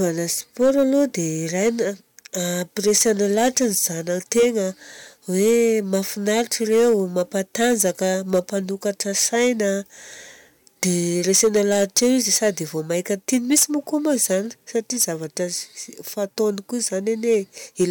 sport aloha dia ilaina a, ampiresena lahatra ny zana-tegna hoe mafinaritra ireo, mampatanjaka, mampanokatra saigna. Dia resena lahatra eo izy sady vao mainka tiany mintsy moko moa zany satria zavatra fataony koa izany anie.